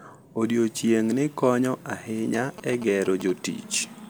Odiechieng`ni konyo ahinya e gero jotich.